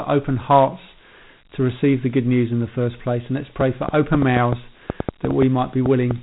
open hearts to receive the good news in the first place. And let's pray for open mouths that we might be willing